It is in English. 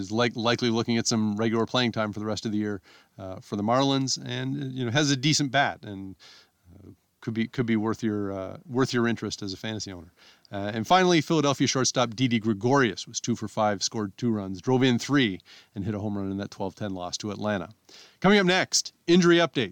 like, likely looking at some regular playing time for the rest of the year uh, for the Marlins, and you know has a decent bat and could be could be worth your uh, worth your interest as a fantasy owner. Uh, and finally, Philadelphia shortstop Didi Gregorius was two for five, scored two runs, drove in three, and hit a home run in that 12-10 loss to Atlanta. Coming up next, injury updates,